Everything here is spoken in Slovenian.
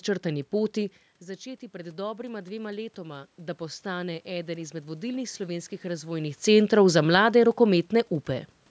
začrtani poti, začeti pred dobrima dvema letoma, da postane eden izmed vodilnih slovenskih razvojnih centrov za mlade rokometne upe.